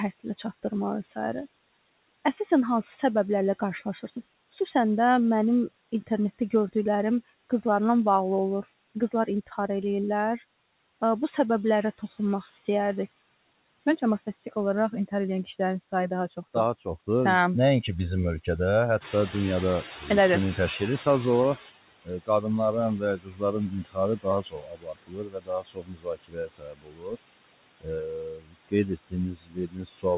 həddinə çatdırma və s. Əsasən hansı səbəblərlə qarşılaşırsınız? Xüsusən də mənim internetdə gördüklərim qızlarla bağlı olur. Qızlar intihar eləyirlər. Bu səbəblərə toxunmaq istəyərdik. Məncə amma statistik olaraq intihar edən kişilərin sayı daha çoxdur. Daha çoxdur. Hə. Nəinki bizim ölkədə, hətta dünyada üstünlük e, təşkil edir. Sadəcə olaraq ə, e, qadınların və qızların intiharı daha çox abartılır və daha çox müzakirəyə səbəb olur. Ə, e, qeyd etdiyiniz, verdiyiniz suala